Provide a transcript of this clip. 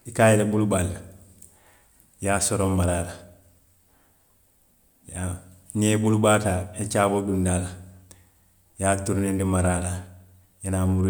i ka yele bulubaa le la, a ye a soroŋ maraa la, niŋ i ye bulubaa taa, i ye caaboo dunndi a la, i ye a turuneendi maraa la, i ye naa muruundi